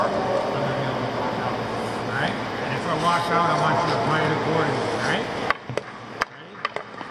I'm gonna be able to walk out. Alright? And if I walk out, I want you to